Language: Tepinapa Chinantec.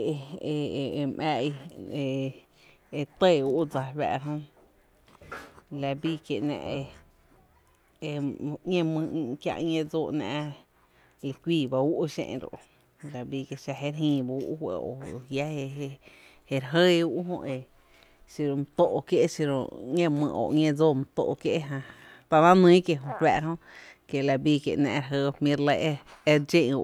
e e e my ää í’ e e tɇɇ úú’ dsa re fⱥⱥ’ra jö nɇ la bii kie’ ‘ñéé my kiä’ ñee dsoo ‘ná’ li kuii ba úú’ xé’n ru’ la bii bii kie’ xa jé re jïï ba úú’ fɇ’ jiá’ jé jé re jɇɇ úú’ jö xiro my tó’ kié’ xiro ñe dsoo o ñéé my my tó’ kié’ ta na nyy kie’ jö re fⱥⱥ’ ra jö kie’ la bii kie’ ná’ re jɇɇ ba e jmí’ e re dxee’n